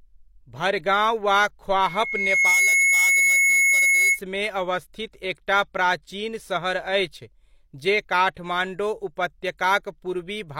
भड़गांव वा ख्वाहप नेपालक बागमती प्रदेशमे अवस्थित एकटा प्राचीन सहर अछि जे काठमाण्डौ उपत्यकाक पूर्वी